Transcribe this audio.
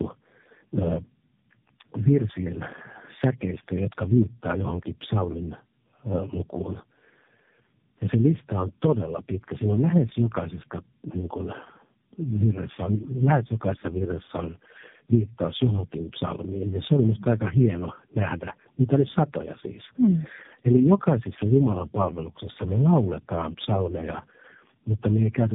ö, virsien säkeistö, jotka viittaa johonkin psalmin ö, lukuun – ja se lista on todella pitkä. Siinä on lähes jokaisesta niin kuin virressä on, lähes jokaisessa virressä on viittaus johonkin psalmiin. Ja se oli musta aika hieno nähdä. Niitä oli satoja siis. Mm. Eli jokaisessa Jumalan palveluksessa me lauletaan psalmeja, mutta me ei käytetä